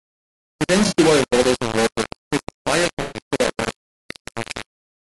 he then stood by with bottles of water in case the fire could put out by the extinguisher